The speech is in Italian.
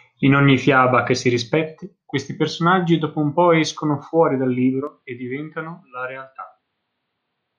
In ogni fiaba che si rispetti questi personaggi dopo un po' escono fuori dal libro e diventano la realtà.